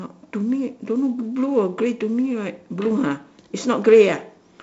not to me don't know blue or grey to me right blue ha it's not grey ah